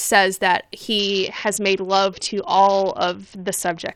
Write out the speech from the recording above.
says that he has made love to all of the subjects